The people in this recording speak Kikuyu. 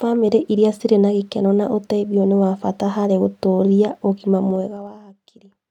Bamĩrĩ irĩa cirĩ na gĩkeno na ũteithio nĩ wa bata harĩ gũtũũria ũgima mwega wa hakiri.